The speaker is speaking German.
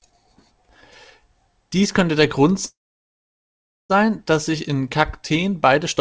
Dies könnte der Grund sein, dass sich in Kakteen beide